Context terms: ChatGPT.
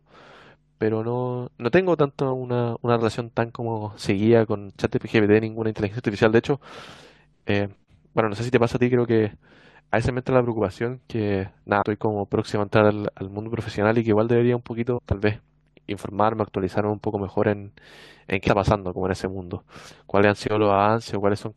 pero no, no tengo tanto una, una relación tan como seguía con ChatGPT, ninguna inteligencia artificial. De hecho, eh, bueno, no sé si te pasa a ti, creo que a veces me entra la preocupación que, nada, estoy como próximo a entrar al, al mundo profesional y que igual debería un poquito, tal vez, informarme, actualizarme un poco mejor en, en qué está pasando como en ese mundo, cuáles han sido los avances o cuáles son